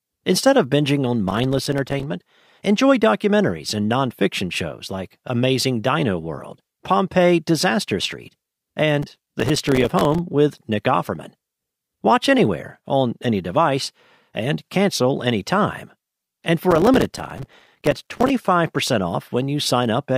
Instead of binging on mindless entertainment, enjoy documentaries and nonfiction shows like Amazing Dino World, Pompeii Disaster Street, and The History of Home with Nick Offerman. Watch anywhere, on any device, and cancel anytime. And for a limited time, get 25% off when you sign up